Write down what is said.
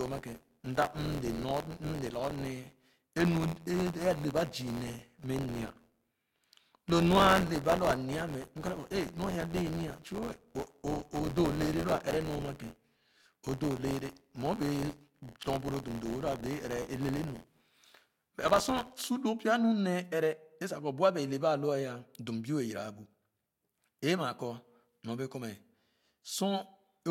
ama kén m da m le mo lorgor nee é ue é le ba zii nee mɛ nya lo mu ãã le ba lo a nya mɛ m kɔ a ne kɔ é lo aya le nya tui o o da leɛce lo a ɛrɛ nu ama kèn o doo leɛɛ mo obee tɔr bu lo dum doo wo lo a bee ɛra leele nu mɛ aba so su mi pya nee ɛrɛ sa ko bu a bee le a lo aya dum biu a yira bu é ma kɔ myor bee kɔ mɛ sor é